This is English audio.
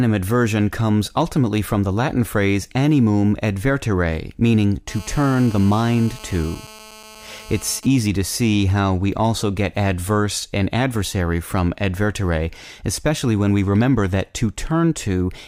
Animadversion comes ultimately from the Latin phrase animum advertere, meaning to turn the mind to. It's easy to see how we also get adverse and adversary from advertere, especially when we remember that to turn to